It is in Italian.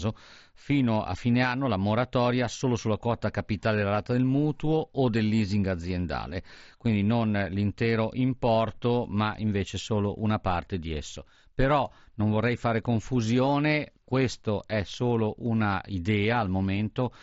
fino a fine anno la moratoria solo sulla quota capitale della rata del mutuo o del leasing aziendale, quindi non l'intero importo, ma invece solo una parte di esso però non vorrei fare confusione, questa è solo una idea al momento,